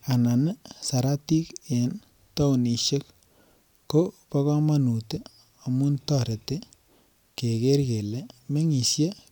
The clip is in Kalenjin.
anan nii saratik en townishek ko bo komonut amun toreti Keker kele mengishe